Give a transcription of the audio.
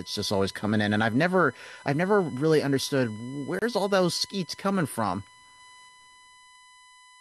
that's just always coming in. And I've never, I've never really understood where's all those skeets coming from.